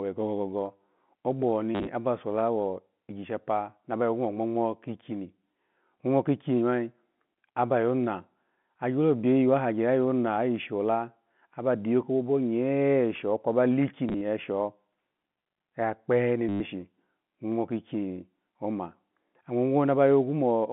owe go go go go, ogbo ni aba sola igishapa naba yomo nymongmo kikini ngmongmo kikini mani, aba yona, agyo yona ababyi wahagye ayona aba yishola, aba diyo kobobo nyesho, kwa ba likini yasho oya kpehe neneshi ongmongmo kikini oma, ongmongmo maba yogwu mo